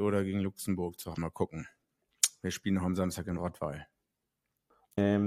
oder gegen Luxemburg zu Mal gucken. Wir spielen noch am Samstag in Rottweil. Ähm,